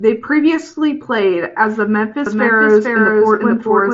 They previously played as the Memphis Pharaohs and Portland Forest